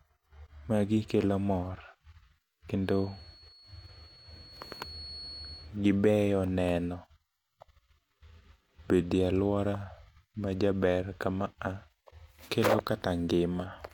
Magi kelo mor. Kendo gibeyo neno, bedie alwora majaber kama a kelo kata ngima.